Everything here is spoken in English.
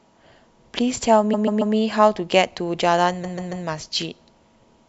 please tell me how to get to Jalan Masjid